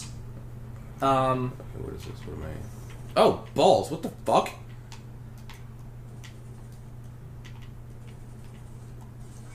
um, what is this? What am I? Oh, balls! What the fuck?